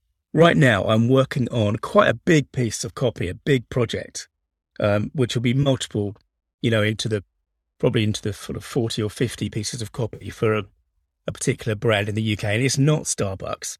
right now, I'm working on quite a big piece of copy, a big project, um, which will be multiple, you know, into the probably into the sort of 40 or 50 pieces of copy for a, a particular brand in the UK. And it's not Starbucks.